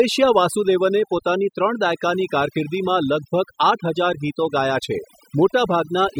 Malaysia વાસુદેવને પોતાની ત્રણ દાયકાની કારકિર્દીમાં લગભગ આઠ હજાર ગીતો ગાયા છે મોટાભાગના